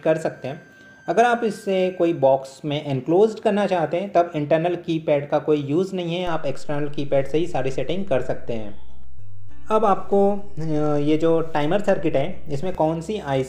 कर सकते हैं अगर आप इससे कोई बॉक्स में इनक्लोज करना चाहते हैं तब इंटरनल की पैड का कोई यूज़ नहीं है आप एक्सटर्नल की पैड से ही सारी सेटिंग कर सकते हैं अब आपको ये जो टाइमर सर्किट है इसमें कौन सी